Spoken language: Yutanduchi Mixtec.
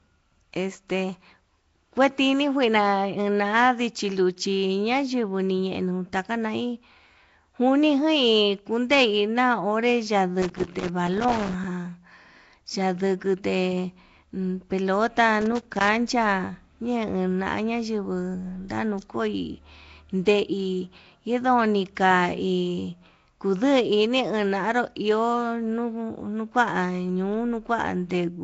Este kuetini njuina na'a ndichi luchi nayinguni nayenu, takanai njuni njui undei na'a onré yandukute valón ján yandukute, pelota nuu cancha nunai ñayunguu yanokoi ndei indonika hí kuduu ini unaró iho nu nukua ñio nukua ndenjudua